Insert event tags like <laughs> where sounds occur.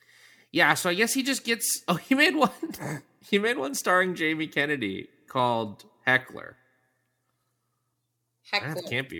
Yeah, so I guess he just gets. Oh, he made one. <laughs> he made one starring Jamie Kennedy called Heckler. Heckler. That can't be